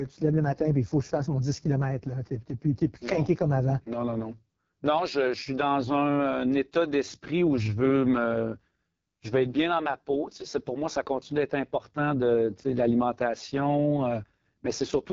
tu te lèves le matin et il faut que je fasse mon 10 km. Tu n'es plus, es craqué comme avant. Non, non, non. Non, je, suis dans un, état d'esprit où je veux me. Je veux être bien dans ma peau. pour moi, ça continue d'être important de l'alimentation, euh, mais c'est surtout